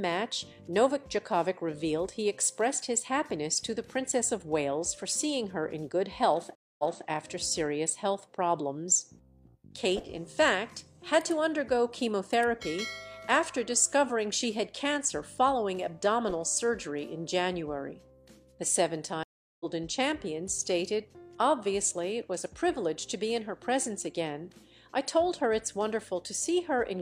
match, Novak Djokovic revealed he expressed his happiness to the Princess of Wales for seeing her in good health after serious health problems. Kate, in fact, had to undergo chemotherapy after discovering she had cancer following abdominal surgery in January. The seven-time Wimbledon champion stated, Obviously, it was a privilege to be in her presence again. I told her it's wonderful to see her in